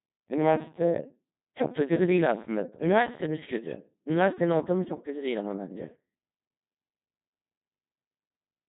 Üniversite çok da kötü değil aslında. Üniversitemiz kötü. Üniversitenin ortamı çok kötü değil ama bence.